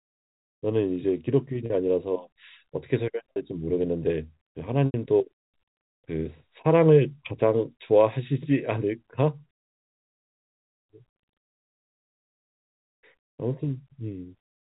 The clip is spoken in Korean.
나는 이제 기독교인이 아니라서 어떻게 설명해야 될지 모르겠는데 그 하나님도 그 사랑을 가장 좋아하시지 않을까? 아무튼 음.